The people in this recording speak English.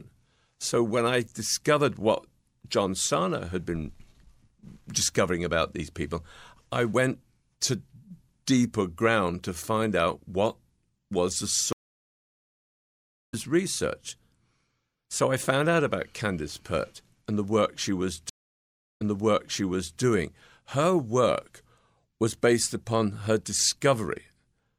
So when I discovered what John Sarno had been discovering about these people, I went to deeper ground to find out what was the source his research. So I found out about Candice Pert and the work she was doing. Her work was based upon her discovery